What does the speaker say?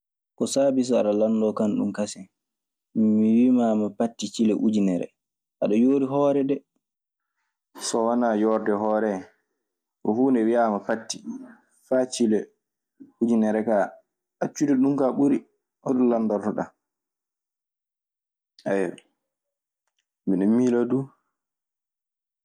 Ko saabii so aɗe landoo kan ɗun kasen. Mi wii maama patii cile ujunere. Aɗe yoori hoore